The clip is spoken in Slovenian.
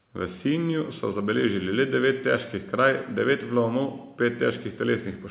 V Sinju so zabeležili le devet težkih kraj, devet vlomov, pet težkih telesnih